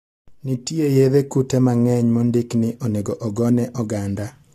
Nitie yedhe kute mangeny mondik ni onego ogone oganda.